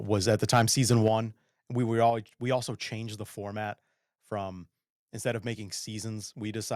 was at the time season one. We were all we also changed the format from instead of making seasons, we decided